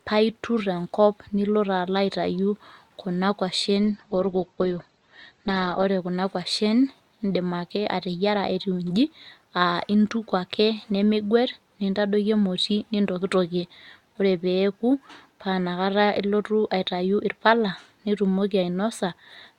aitur enkop nilo taa aitayu kuna kwashen orkokoyo. Naa ore kuna kwashen, idim ake ateyiara etiu iji, ah ituku ake nimiguet, nintadoki emoti nintokitokie. Ore peeku, pa inakata ilotu aitayu irpala, nitumoki ainosa,